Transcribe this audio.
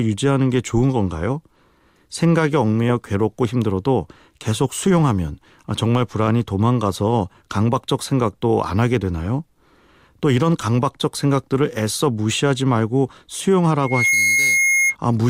유지하는 게 좋은 건가요? 생각이 얽매여 괴롭고 힘들어도 계속 수용하면 아, 정말 불안이 도망가서 강박적 생각도 안 하게 되나요? 또 이런 강박적 생각들을 애써 무시하지 말고 수용하라고 하셨는데 아,